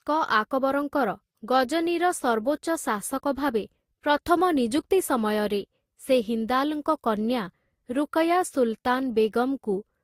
ଆକବରଙ୍କର, ଗଜନୀର ସର୍ବୋଚ୍ଚ ଶାସକ ଭାବେ ପ୍ରଥମ ନିଯୁକ୍ତି ସମୟରେ, ସେ ହିନ୍ଦାଲ୍‌ଙ୍କ କନ୍ୟା, ରୁକୟା ସୁଲ୍‌ତାନ୍‌ ବେଗମ୍‌ଙ୍କୁ